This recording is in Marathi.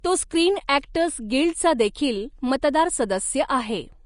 तो स्क्रीन अॅक्टर्स गिल्डचा देखील मतदार सदस्य आहे.